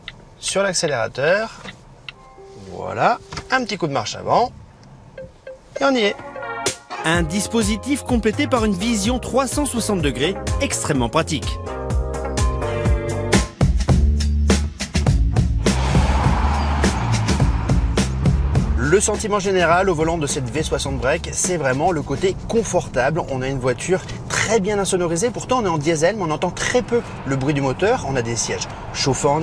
sur l'accélérateur voilà, un petit coup de marche avant. Et on y est. Un dispositif complété par une vision 360 degrés extrêmement pratique. Le sentiment général au volant de cette V60 Break, c'est vraiment le côté confortable. On a une voiture très bien insonorisée, pourtant on est en diesel, mais on entend très peu le bruit du moteur. On a des sièges chauffants en